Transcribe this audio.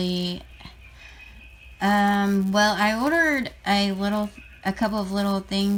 probably um, well, I ordered a little, a couple of little things